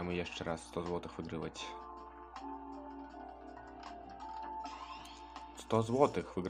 jeszcze raz 100 zł wygrywać. 100 zł